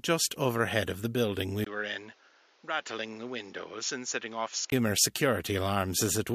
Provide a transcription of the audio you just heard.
just overhead of the building we were in, rattling the windows and setting off skimmer security alarms as it